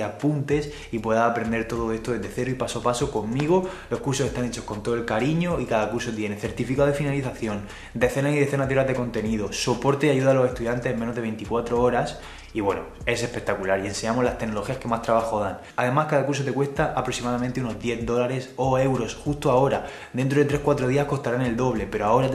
apuntes y puedas aprender todo esto desde cero y paso a paso conmigo. Los cursos están hechos con todo el cariño y cada curso tiene certificado de finalización, decenas y decenas de horas de contenido, soporte y ayuda a los estudiantes en menos de 24 horas y bueno, es espectacular y enseñamos las tecnologías que más trabajo dan. Además, cada curso te cuesta aproximadamente unos 10 dólares o euros justo ahora. Dentro de 3-4 días costarán el doble, pero ahora te